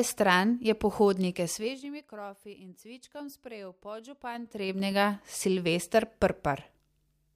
stran je pohodnike s svežimi krofi in cvičkom sprejel podžupan Trebnjega Silvester Prpar.